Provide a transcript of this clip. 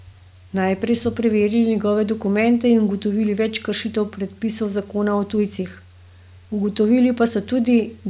Najprej so preverili njegove dokumente in ugotovili več kršitev predpisov zakona o tujcih, ugotovili pa so tudi,